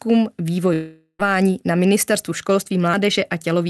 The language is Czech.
Výzkum, vývoj vzdělávání na Ministerstvu školství, mládeže a tělovýchovy.